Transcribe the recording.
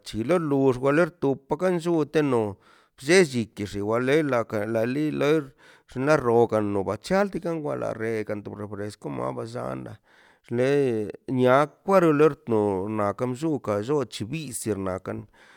chilo loxba ler tobpkaꞌ nllu teno blle shi ki dii xiwaꞌ ḻe lakan la li ḻer xnaꞌ xokan noba chaltekan wala rekan tob refresco ma ballanda xle nia kwaro ḻor no na ka llunkaꞌ shoc̱hi biz serna kan